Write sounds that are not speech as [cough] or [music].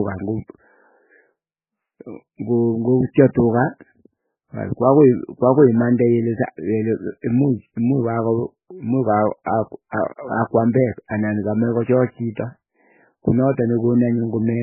tuga ngoutio tuga koagoi imannde [hesitation] imuuch kakwam peek anan komeche kochor chito. Konotok nekonin anyun